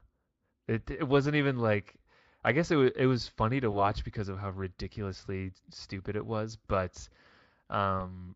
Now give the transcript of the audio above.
It it wasn't even like I guess it w- it was funny to watch because of how ridiculously stupid it was, but um,